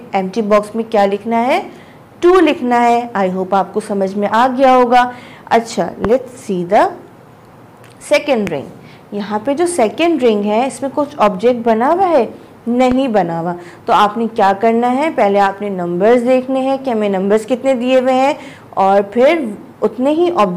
M box में क्या लिखना है टू लिखना है आई होप आपको समझ में आ गया होगा अच्छा let's see the second ring यहाँ पे जो सेकेंड रिंग है इसमें कुछ ऑब्जेक्ट बना हुआ है नहीं बना हुआ तो आपने क्या करना है पहले आपने नंबर्स देखने हैं कि हमें नंबर्स कितने दिए हुए हैं और फिर उतने ही